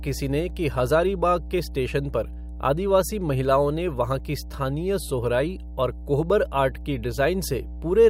किसी ने कि हज़ारीबाग़ के स्टेशन पर आदिवासी महिलाओं ने वहाँ की स्थानीय सोहराई और कोहबर आर्ट की डिज़ाइन से पूरे